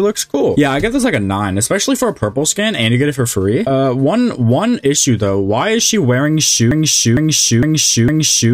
looks cool. Yeah, I get this like a nine, especially for a purple skin and you get it for free. Uh, one, one issue though, why is she wearing shoes